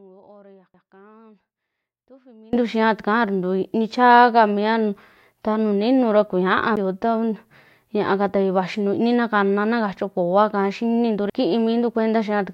mintu xiiya taka ra ntuiini chaaka mia, ta nuu ninira kuñaa xiyoo tau ñaakata ya vaxii nuu iini na kana na kachio, kooaka xinintu kii mintu kuenta xiia